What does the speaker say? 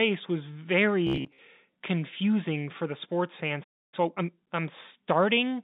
race was very confusing for the sports fan. So I'm I'm starting